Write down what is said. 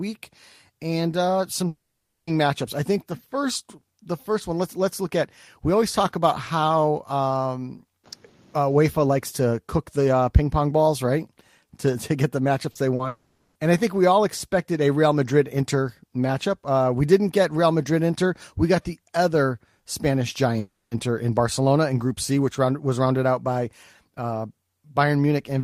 week, and uh, some matchups. I think the first the first one. Let's let's look at. We always talk about how um, UEFA uh, likes to cook the uh, ping pong balls, right? to, to get the matchups they wanted. And I think we all expected a Real Madrid Inter matchup. Uh, we didn't get Real Madrid Inter. We got the other Spanish giant Inter in Barcelona in Group C, which round, was rounded out by uh, Bayern Munich and